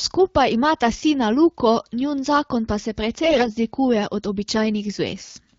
Skupaj imata sina Luko, njun zakon pa se precej razlikuje od običajnih zvez.